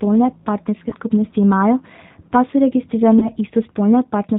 partnerske skupnosti imajo, pa so registrirane istospolne partnerske